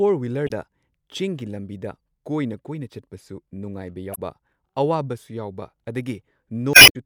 ꯋꯤꯂꯔꯗ ꯆꯤꯡꯒꯤ ꯂꯝꯕꯤꯗ ꯀꯣꯏꯅ ꯀꯣꯏꯅ ꯆꯠꯄꯁꯨ ꯅꯨꯉꯥꯏꯕ ꯌꯥꯎꯕ ꯑꯋꯥꯕꯁꯨ ꯌꯥꯎꯕ ꯑꯗꯒꯤ ꯅꯣꯡ